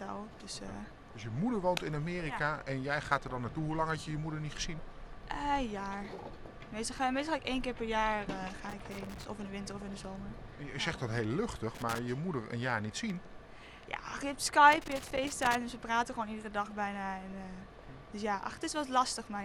daar ook. Dus, dus je moeder woont in Amerika en jij gaat er dan naartoe. Hoe lang had je je moeder niet gezien? Een jaar. Meestal ga, ga ik één keer per jaar ga ik heen. Dus of in de winter of in de zomer. Je zegt dat heel luchtig, maar je moeder een jaar niet zien. Ja, je hebt Skype, je hebt FaceTime, dus we praten gewoon iedere dag bijna. En, eh, dus ja, ach, het is wel lastig, maar